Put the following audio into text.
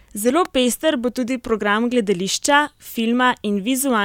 Zelo pester bo tudi program gledališča, filma in vizualnih